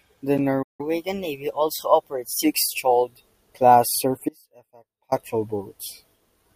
The Norwegian Navy also operates six Skjold class surface patrol boats.